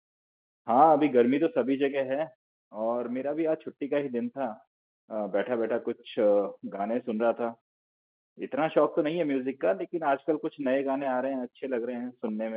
हाँ अभी गर्मी तो सभी जगह है और मेरा भी आज छुट्टी का ही दिन था बैठा बैठा कुछ अ, गाने सुन रहा था इतना शौक तो नहीं है म्यूजिक का लेकिन आजकल कुछ नए गाने आ रहे हैं अच्छे लग रहे हैं सुनने